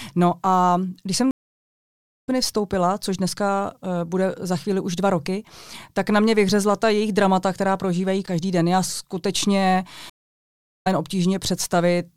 No a když jsem skupiny vstoupila, což dneska Eh, bude za chvíli už dva roky, tak na mě vyhřezla ta jejich dramata, která prožívají každý den. Já skutečně jen obtížně představit,